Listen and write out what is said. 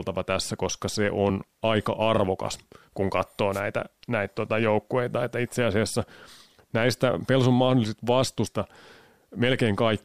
tässä, koska se on aika arvokas, kun katsoo näitä, näitä tuota joukkueita. Että itse asiassa näistä pelsun mahdollisista vastustajista – melkein kaikki